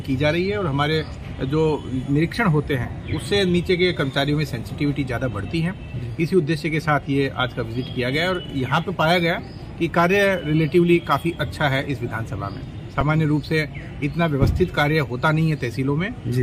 की जा रही है और हमारे जो निरीक्षण होते हैं उससे नीचे के कर्मचारियों में सेंसिटिविटी ज़्यादा बढ़ती है इसी उद्देश्य के साथ ये आज का विजिट किया गया और यहाँ पर पाया गया कि कार्य रिलेटिवली काफ़ी अच्छा है इस विधानसभा में सामान्य रूप से इतना व्यवस्थित कार्य होता नहीं है तहसीलों में